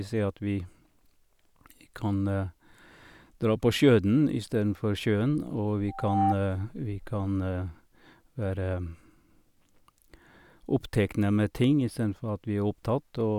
si at vi vi kan dra på sjøen istedenfor sjøen, og vi kan vi kan være opptekne med ting istedenfor at vi er opptatt,